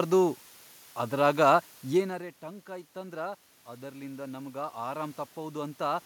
ಅದರಾಗ ಏನರೇ ಟಂಕ ಇತ್ತಂದ್ರ ಅದರ್ಲಿಂದ ನಮ್ಗ ಆರಾಮ್ ತಪ್ಪ್ಭೌದ್ ಅಂತ